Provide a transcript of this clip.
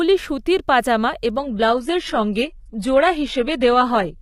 এগুলি সুতির পাজামা এবং ব্লাউজের সঙ্গে জোড়া হিসেবে দেওয়া হয়।